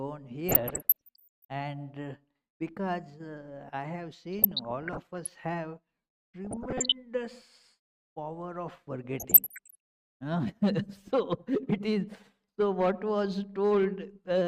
here and because uh, I have seen all of us have tremendous power of forgetting. Uh, so it is so what was told